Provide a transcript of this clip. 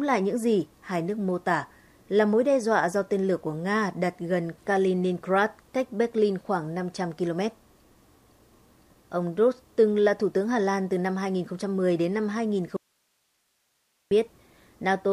lại những gì hai nước mô tả là mối đe dọa do tên lửa của Nga đặt gần Kaliningrad cách Berlin khoảng 500 km. Ông Roth từng là Thủ tướng Hà Lan từ năm 2010 đến năm 2024, biết NATO